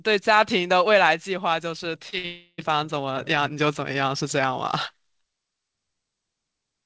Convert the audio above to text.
对，家庭的未来计划就是听方怎么样你就怎么样，是这样吗？